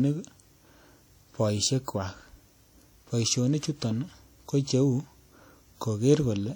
boisiekwak boisionichuton ko cheu koker kole